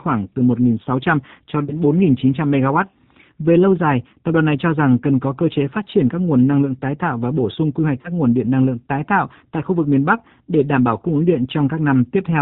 khoảng từ 1.600 cho đến 4.900 MW về lâu dài, tập đoàn này cho rằng cần có cơ chế phát triển các nguồn năng lượng tái tạo và bổ sung quy hoạch nguồn điện năng lượng tái tạo tại khu vực miền Bắc để đảm bảo cung ứng điện trong các năm tiếp theo.